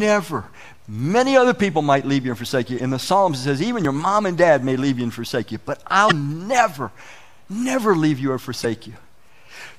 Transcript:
Many other people might leave you and forsake you. In the Psalms, it says, even your mom and dad may leave you and forsake you, but I'll never, never leave you or forsake you.